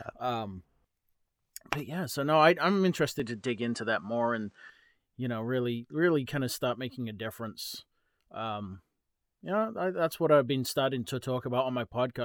um but yeah so no I, i'm interested to dig into that more and you know really really kind of start making a difference um you know I, that's what i've been starting to talk about on my podcast